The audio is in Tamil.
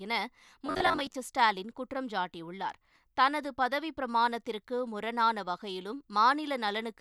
என முதலமைச்சர் ஸ்டாலின் குற்றம் சாட்டியுள்ளார் தனது பதவி பிரமாணத்திற்கு முரணான வகையிலும் மாநில நலனுக்கு